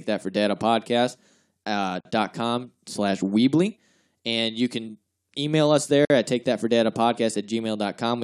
That for Data Podcast uh, dot com slash Weebly, and you can email us there at Take That for Data Podcast at gmail.com. We